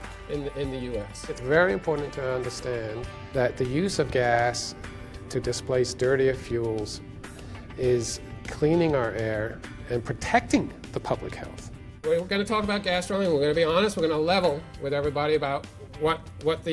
in, in the U.S. It's very important to understand that the use of gas to displace dirtier fuels is cleaning our air and protecting the public health. We're going to talk about gas drilling. We're going to be honest. We're going to level with everybody about what, what